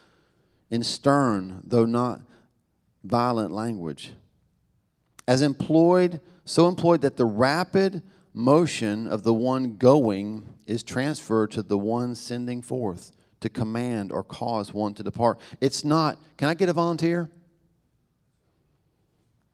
in stern, though not violent language. As employed, so employed that the rapid motion of the one going is transferred to the one sending forth to command or cause one to depart. It's not, can I get a volunteer?